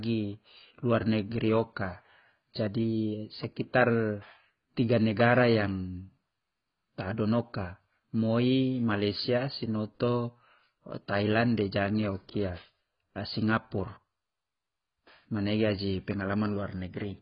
tagi luar negeri oka, jadi sekitar tiga negara yang ta hadonoka, moi malesya, sinoto tailand de jange o kia a singapur, manege aji pengalaman luar negeri.